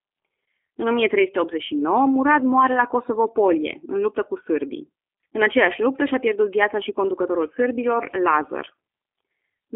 În 1389, Murad moare la Kosovopolie, în luptă cu sârbii. În aceeași luptă și-a pierdut viața și conducătorul sârbilor, Lazar.